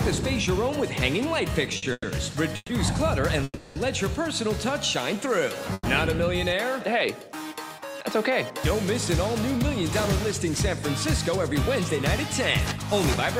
the space your own with hanging light fixtures. Reduce clutter and let your personal touch shine through. Not a millionaire? Hey, that's okay. Don't miss an all-new million-dollar listing San Francisco every Wednesday night at 10. Only by